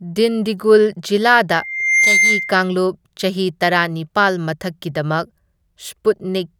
ꯗꯤꯟꯗꯤꯒꯨꯜ ꯖꯤꯂꯥꯗ ꯆꯍꯤ ꯀꯥꯡꯂꯨꯞ ꯆꯍꯤ ꯇꯔꯥꯅꯤꯄꯥꯜ ꯃꯊꯛꯀꯤꯗꯃꯛ ꯁ꯭ꯄꯨꯠꯅꯤꯛꯀꯤ